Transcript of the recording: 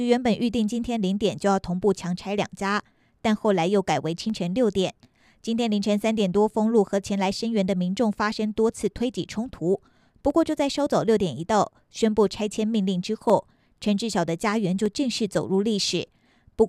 原本预定今天零点就要同步强拆两家，但后来又改为清晨六点。今天凌晨三点多封路，和前来声援的民众发生多次推挤冲突。不过就在稍早六点一到，宣布拆迁命令之后，陈志晓的家园就正式走入历史。不